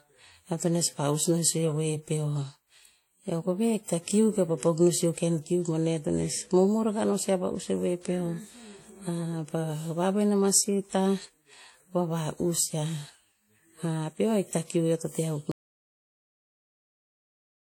eo to nes va'us no sih e vue peo. Eokoveh ahik ta kiu keo pa pok nosih o ken kiu boneh tones momor akah no sih va'us e vue peo. Pa vavoen ina ama si tah, pa va'us iah. Peo ahik ta kiu, eo to te a kuk